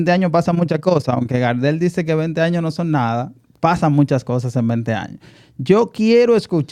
años pasa muchas cosas, aunque Gardel dice que 20 años no son nada, pasan muchas cosas en 20 años. Yo quiero